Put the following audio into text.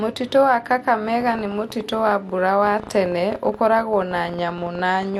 Mũtitũ wa Kakamega nĩ mũtitũ wa mbura wa tene, ũkoragwo na nyamũ na